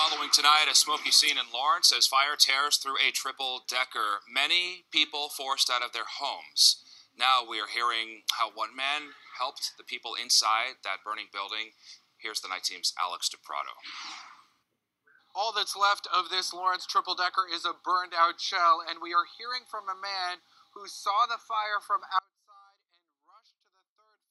following tonight a smoky scene in Lawrence as fire tears through a triple decker. Many people forced out of their homes. Now we are hearing how one man helped the people inside that burning building. Here's the night team's Alex DiPrato. All that's left of this Lawrence triple decker is a burned out shell, and we are hearing from a man who saw the fire from